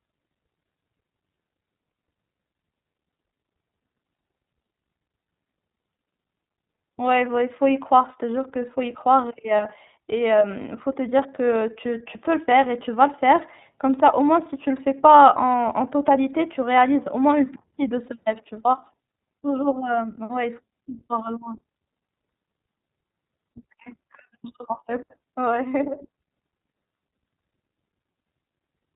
Ouais, ouais, il faut y croire, je te jure qu'il faut y croire. Et euh, et, euh, faut te dire que tu, tu peux le faire et tu vas le faire. Comme ça, au moins, si tu le fais pas en, en totalité, tu réalises au moins une partie de ce rêve, tu vois. Toujours, euh, ouais, il faut y croire loin. Ouais.